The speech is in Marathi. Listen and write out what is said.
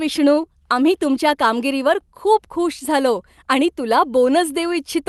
विष्णू, आम्ही तुमच्या कामगिरीवर खूप खूष झालो आणि तुला बोनस देऊ इच्छितो.